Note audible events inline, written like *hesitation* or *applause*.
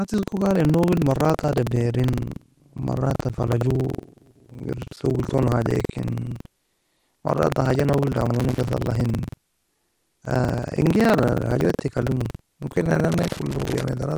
toskoga adem nougel marata adem neairen marata fala ju *hesitation* engir sugilton hajag ekirn, marata haja nougel damonika salahien, *hesitation* engaye adem hajawetaka aliemo, mumkina in nanne كل يعني تلاتة